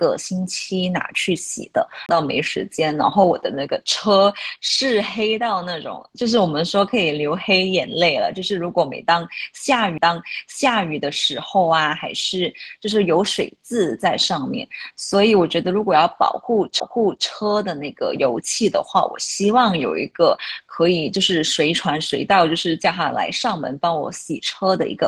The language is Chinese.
个星期拿去洗的。到没时间，然后我的那个车是黑到那种，就是我们说可以流黑眼泪了。就是如果每当下雨的时候啊，还是就是有水渍在上面，所以我觉得如果要保护车的那个油漆的话，我希望有一个可以就是随传随到，就是叫他来上门帮我洗车的一个